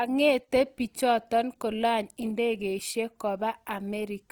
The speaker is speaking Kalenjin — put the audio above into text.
kakeete pichotok kolany indegeishek kopa America